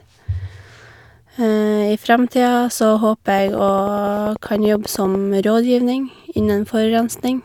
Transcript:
I framtida så håper jeg å kan jobbe som rådgivning innen forurensning.